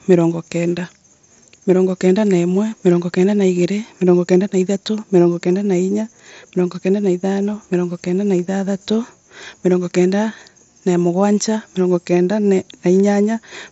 mirongo kenda. mirongo kenda na imwe mirongo kenda igiiri mirongo kenda na ithatu, mirongo kenda na inya, mirongo kenda na ithano mirongo kenda na ithathatu mironngo kenda na mugwanja mirongo kenda inyanya